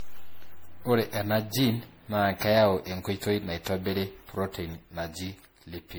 ore ena gene na keyau enkoitoi naitobiri protein najii lipin